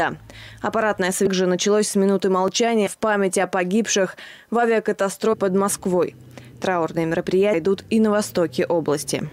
Аппаратное также началось с минуты молчания в память о погибших в авиакатастрофе под Москвой. Траурные мероприятия пройдут и на востоке области.